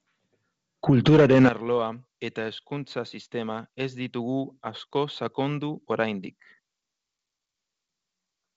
Kulturaren arloa eta hezkuntza sistema ez ditugu asko sakondu oraindik.